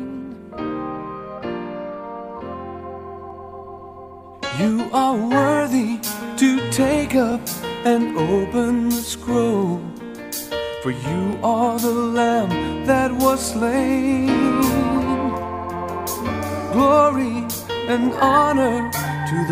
You are worthy to take up and open the scroll, for you are the Lamb that was slain. Glory and honor to